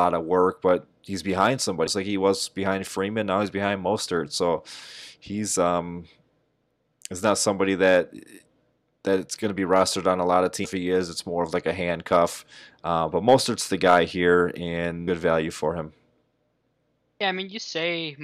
lot of work, but he's behind somebody just like he was behind Freeman. Now he's behind Mostert, so he's um, it's not somebody that that it's going to be rostered on a lot of teams, if he is, it's more of like a handcuff. Uh, but Mostert's the guy here, and good value for him. Yeah, I mean, you say